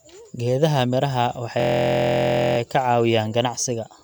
Geedaha miraha waxay ka caawiyaan ganacsiga.